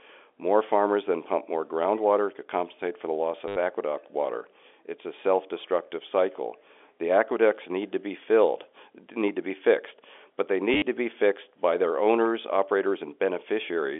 More farmers then pump more groundwater to compensate for the loss of aqueduct water. It's a self-destructive cycle. The aqueducts need to be filled, need to be fixed, but they need to be fixed by their owners, operators, and beneficiaries,